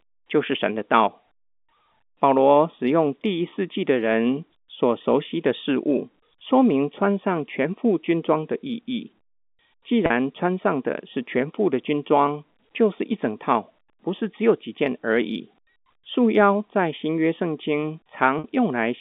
就是神的道。保罗使用第一世纪的人所熟悉的事物，说明穿上全副军装的意义。既然穿上的是全副的军装，就是一整套，不是只有几件而已。束腰在新约圣经常用来